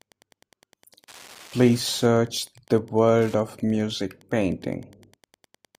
Please search The World of Music painting.